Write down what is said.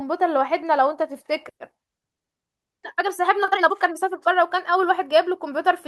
الكمبيوتر لوحدنا لو انت تفتكر فاكر صاحبنا طارق لابوه كان مسافر بره وكان اول واحد جايب له كمبيوتر في